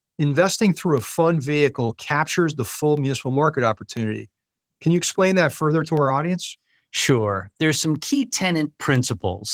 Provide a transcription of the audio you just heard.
investing through a fund vehicle captures the full municipal market opportunity. Can you explain that further to our audience? Sure. There's some key tenant principles